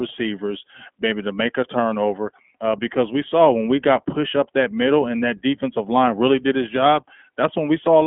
receivers, maybe to make a turnover. Uh, because we saw when we got push up that middle and that defensive line really did his job, that's when we saw a